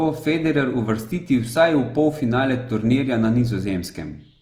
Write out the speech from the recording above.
Federer uvrstiti vsaj v polfinale turnirja na Nizozemskem.